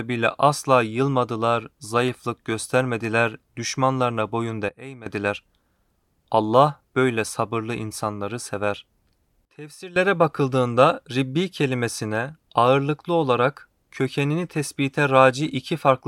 asla yılmadılar, zayıflık göstermediler, düşmanlarına boyunda eğmediler. Allah böyle sabırlı insanları sever. Tefsirlere bakıldığında ribbi kelimesine ağırlıklı olarak kökenini tespite raci iki farklı